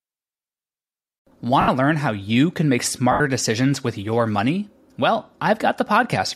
Want to learn how you can make smarter decisions with your money? Well, I've got the podcast